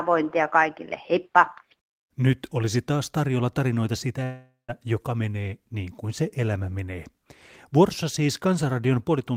vointia kaikille. Heippa! Nyt olisi taas tarjolla tarinoita siitä joka menee niin kuin se elämä menee. Vuorossa siis Kansanradion puolituntinen